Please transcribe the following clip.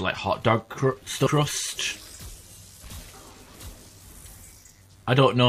like hot dog cr stuff crust? I don't know